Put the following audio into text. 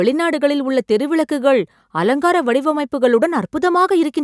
வெளிநாடுகளில் உள்ள தெரு விளக்குகள் அலங்கார வடிவமைப்புகளுடன் அற்புதமாக